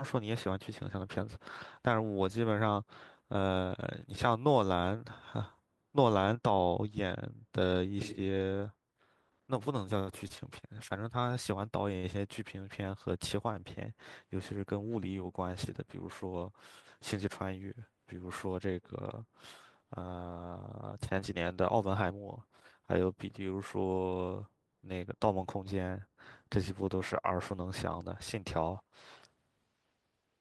说你也喜欢剧情向的片子，但是我基本上，呃，你像诺兰，诺兰导演的一些，那不能叫剧情片，反正他喜欢导演一些剧情片和奇幻片，尤其是跟物理有关系的，比如说《星际穿越》，比如说这个呃前几年的《奥本海默》，还有比比如说那个《盗梦空间》，这几部都是耳熟能详的，《信条》。